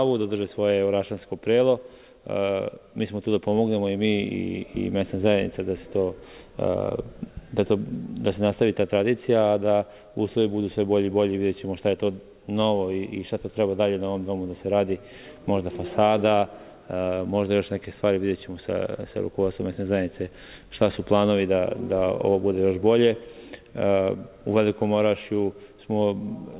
da održe svoje orašansko prelo, mi smo tu da pomognemo i mi i, i mesna zajednica da se to da, to, da se nastavi ta tradicija, a da uslovi budu sve bolji i bolji, vidjet ćemo šta je to novo i, šta to treba dalje na ovom domu da se radi, možda fasada, e, možda još neke stvari, vidjet ćemo sa, sa rukovodstvom mesne zajednice šta su planovi da, da ovo bude još bolje. E, u Velikom Orašju smo